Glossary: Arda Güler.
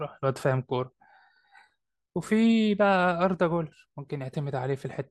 الواد فاهم كورة وفي بقى أردا جولر ممكن يعتمد عليه في الحتة